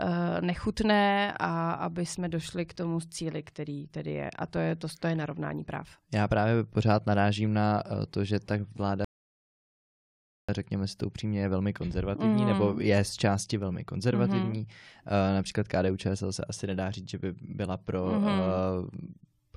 nechutné a aby jsme došli k tomu cíli, který tedy je. A to je to, to je narovnání práv. Já právě pořád narážím na to, že tak vláda, řekněme si to upřímně, je velmi konzervativní, mm. nebo je z části velmi konzervativní konzervativní. Mm-hmm. Uh, například KDU ČSL se asi nedá říct, že by byla pro mm-hmm. uh,